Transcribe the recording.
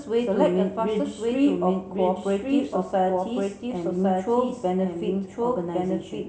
select the fastest way to Registry of Co operative Societies and Mutual Benefit